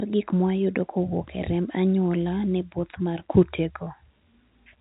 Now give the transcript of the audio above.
gik mwayudo kowuok e remb anyuola ne both mar kutego